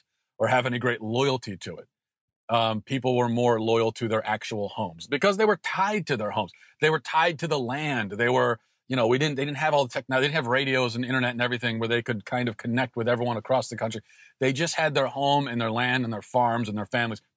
or have any great loyalty to it. Um, people were more loyal to their actual homes because they were tied to their homes. They were tied to the land. They were, you know, we didn't. They didn't have all the technology. They didn't have radios and internet and everything where they could kind of connect with everyone across the country. They just had their home and their land and their farms and their families.